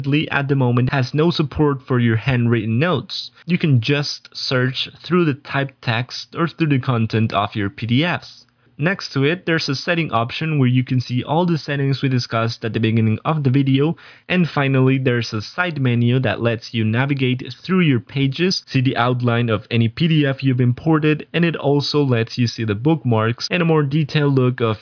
at the moment has no support for your handwritten notes. You can just search through the typed text or through the content of your PDFs. Next to it, there's a setting option where you can see all the settings we discussed at the beginning of the video. And finally, there's a side menu that lets you navigate through your pages, see the outline of any PDF you've imported, and it also lets you see the bookmarks and a more detailed look of